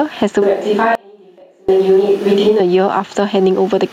has to rectify the units within A year after handing over the